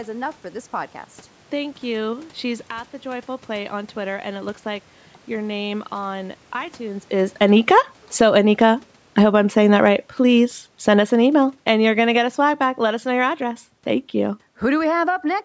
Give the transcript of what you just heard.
enough for this podcast. Thank you. She's at the Joyful Plate on Twitter, and it looks like your name on iTunes is Anika. So, Anika, I hope I'm saying that right. Please send us an email and you're going to get a swag bag. Let us know your address. Thank you. Who do we have up next,